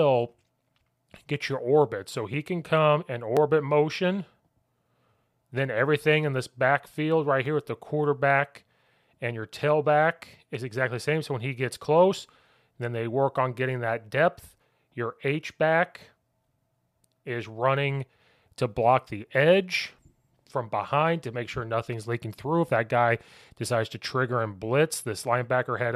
get your orbit. So he can come in orbit motion. Then everything in this backfield right here with the quarterback and your tailback is exactly the same. So when he gets close, then they work on getting that depth. Your H back is running to block the edge from behind to make sure nothing's leaking through. If that guy decides to trigger and blitz this linebacker head